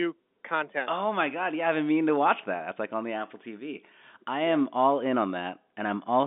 II content. Oh my God. Yeah, I've been meaning to watch that. That's like on the Apple TV. I am all in on that, and I'm